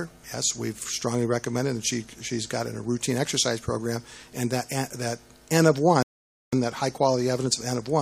Yes, we've strongly recommended, and she she's got in a routine exercise program, and that that N of one, that high quality evidence of N of one,